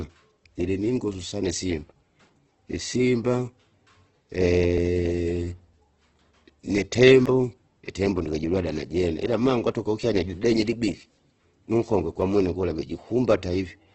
jiliningusu sana isimba, Isimba nitembo, itembo ndukujidwada najene ila amango atukukyaja jidenyire ibigi, nuvukongwe kwamwene kura vijikumbana ivi,